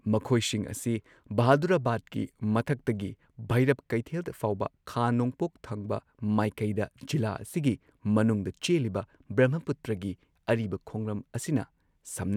ꯃꯈꯣꯏꯁꯤꯡ ꯑꯁꯤ ꯕꯍꯥꯗꯨꯔꯥꯕꯥꯗꯀꯤ ꯃꯊꯛꯇꯒꯤ ꯚꯩꯔꯕ ꯀꯩꯊꯦꯜ ꯐꯥꯎꯕ ꯈꯥ ꯅꯣꯡꯄꯣꯛ ꯊꯪꯕ ꯃꯥꯏꯀꯩꯗ ꯖꯤꯂꯥ ꯑꯁꯤꯒꯤ ꯃꯅꯨꯡꯗ ꯆꯦꯜꯂꯤꯕ ꯕ꯭ꯔꯃꯄꯨꯇ꯭ꯔꯒꯤ ꯑꯔꯤꯕ ꯈꯣꯡꯂꯝ ꯑꯁꯤꯅ